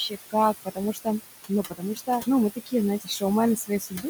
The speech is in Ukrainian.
как, потому что ну, потому что, ну, мы такие, знаете, шоумены своей судьбы,